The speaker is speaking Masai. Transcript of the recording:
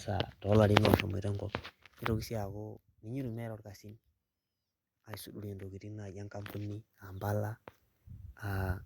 too larin ooshomoita. Nitoki sii aaku ninye itumiai toorkasin aisudorie ntokitin naaji enkampuni aa mbala aa